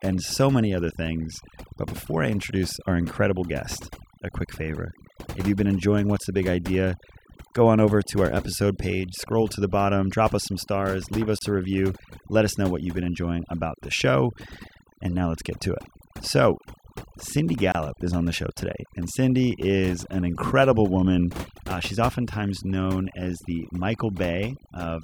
and so many other things. But before I introduce our incredible guest, a quick favor. If you've been enjoying What's the Big Idea, go on over to our episode page, scroll to the bottom, drop us some stars, leave us a review, let us know what you've been enjoying about the show. And now let's get to it. So, Cindy Gallop is on the show today, and Cindy is an incredible woman. Uh, she's oftentimes known as the Michael Bay of